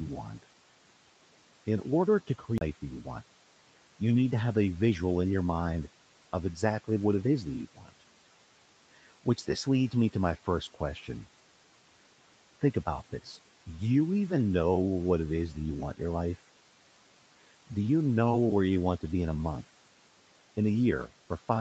want. In order to create life that you want, you need to have a visual in your mind of exactly what it is that you want. Which this leads me to my first question. Think about this. Do you even know what it is that you want in your life? Do you know where you want to be in a month, in a year, or five